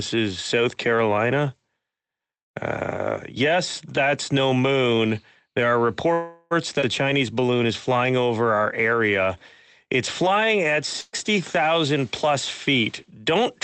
is South Carolina. Uh, yes, that's no moon. There are reports that the Chinese balloon is flying over our area. It's flying at 60,000 plus feet. Don't